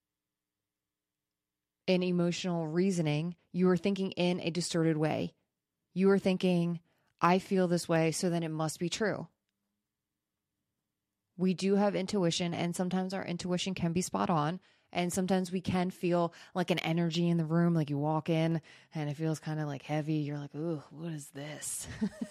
in emotional reasoning, you are thinking in a distorted way. You are thinking, I feel this way, so then it must be true. We do have intuition, and sometimes our intuition can be spot on. And sometimes we can feel like an energy in the room, like you walk in and it feels kind of like heavy. You're like, ooh, what is this?